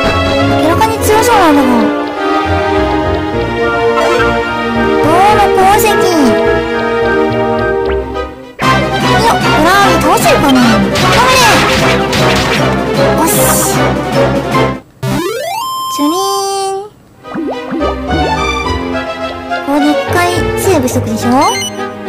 るかな頑張れよしチュリーンここで一回セーブしとくでしょあ